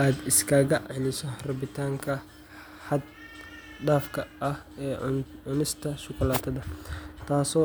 aad iskaga celiso rabitaanka xad-dhaafka ah ee cunista shukulaatada, taasoo